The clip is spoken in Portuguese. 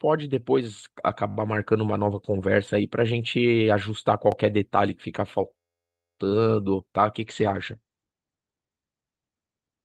pode depois acabar marcando uma nova conversa aí pra gente ajustar qualquer detalhe que ficar faltando, tá? O que que você acha?